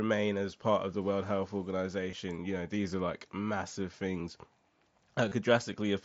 remain as part of the World Health Organization, you know, these are like massive things that could drastically